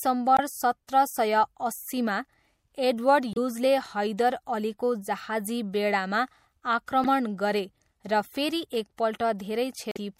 दिसम्बर सत्र सय अस्सीमा, एडवर्ड ह्युजले हैदर अलीको जहाजी बेडामा आक्रमण गरे र फेरि एकपल्ट धेरै क्षति